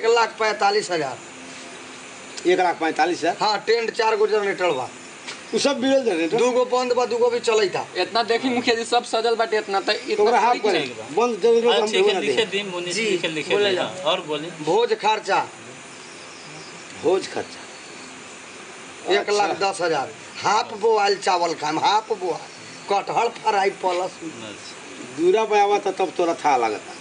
लाख पैंतालीस हजार एक लाख पैंतालीस हजार हाँ टेंड चार गो जनरेटर बा उ सब बिरल जनरेटर तो। दू गो बंद बा दू गो भी चलै था इतना देखी हाँ। मुखिया जी सब सजल बाटे इतना त तो इतना हाफ करे बंद जनरेटर हाँ, हम लिखे लिखे दी मुनि लिखे लिखे और बोले भोज खर्चा भोज खर्चा एक लाख अच्छा। दस हजार हाफ बोआल चावल खाम हाफ बोआल कटहल फ्राई पलस दूरा पे आवा तब तोरा था